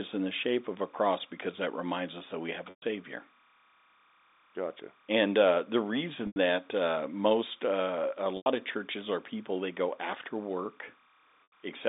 is in the shape of a cross because that reminds us that we have a Savior. Gotcha. And uh, the reason that uh, most, uh, a lot of churches are people, they go after work, etc.,